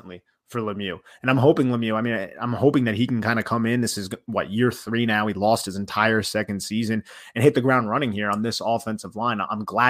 for Lemieux. And I'm hoping Lemieux, I mean, I'm hoping that he can kind of come in. This is what year three now. He lost his entire second season and hit the ground running here on this offensive line. I'm glad